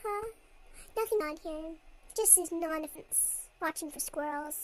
huh. Nothing on here. Just is non offense. Watching for squirrels.